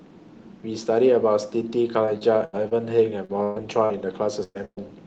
We studied about Siti Khalijah Ivan Heng and Morgan Chua in The class assignment